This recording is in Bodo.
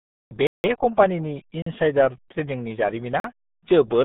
बे कम्पानिनि इन्साइडार ट्रेडिंनि जारिमिना जोबोद